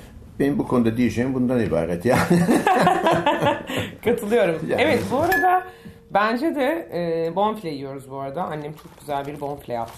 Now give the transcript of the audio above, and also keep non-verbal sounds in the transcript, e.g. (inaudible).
Benim bu konuda diyeceğim bundan ibaret yani. (laughs) Katılıyorum. Yani. Evet bu arada bence de e, bonfile yiyoruz bu arada. Annem çok güzel bir bonfile yaptı